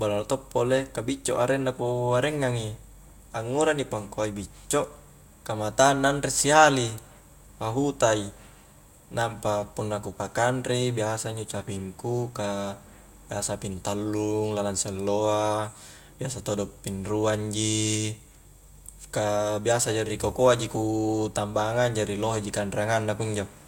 ballo na to' pole ka bicco arenna ku arengngang i angngura ni pangkuai bicco ka matanna anre sihali a huta i, nampa punna ku pakanrei biasa injo capingku, ka biasa ping tallu lalang si alloa biasa todo pinruang ji ka biasa ja ri kokoa ji ku tambangang jari lohe ji kanareangang na kunjo